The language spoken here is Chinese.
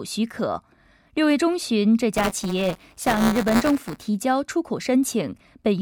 许可。六月中旬，这家企业向日本政府提交出口申请，本